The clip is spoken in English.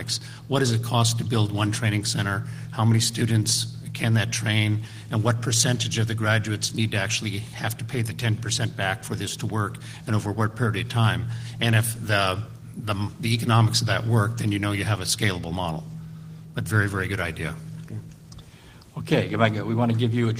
What does it cost to build one training center? How many students can that train? And what percentage of the graduates need to actually have to pay the 10% back for this to work, and over what period of time? And if the, the, the economics of that work, then you know you have a scalable model. But very, very good idea. Okay, we want to give you a